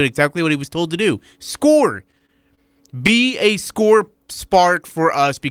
exactly what he was told to do: score, be a score spark for us